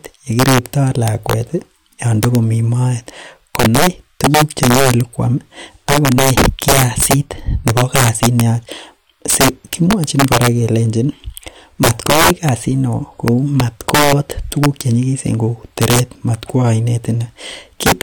yekiriptoo lakwet ih yon tokomii moet, konai tuguk chenyolu koam ak konai kasit nebo kasit neyoe. Kimwochin kora kelenjin matkoyai kasit neoo kou matko ot tuguk chenyigisen kou teret matkwo oinet, kit